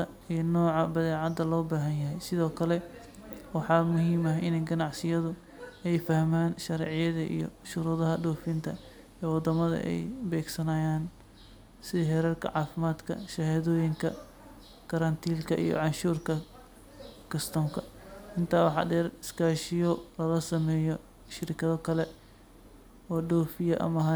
sidoo kale u baahan yihiin inay horumariyaan silsiladda sahayda, ka shaqeeyaan